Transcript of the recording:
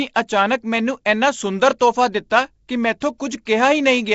ਅਚਾਨਕ ਮੈਨੂੰ ਇੰਨਾ ਸੁੰਦਰ ਤੋਹਫ਼ਾ ਦਿੱਤਾ ਕਿ ਮੈਥੋਂ ਕੁੱਝ ਕਿਹਾ ਹੀ ਨਹੀਂ